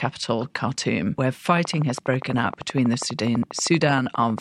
capital, Khartoum, where fighting has broken out between the Sudan, Sudan armed